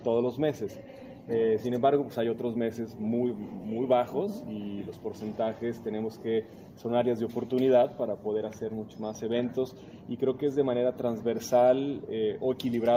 todos los meses. Eh, sin embargo, pues hay otros meses muy, muy bajos y los porcentajes tenemos que son áreas de oportunidad para poder hacer mucho más eventos y creo que es de manera transversal eh, o equilibrada,